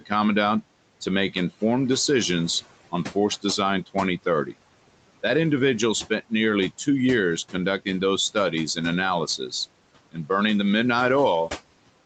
Commandant to make informed decisions on Force Design 2030. That individual spent nearly two years conducting those studies and analysis and burning the midnight oil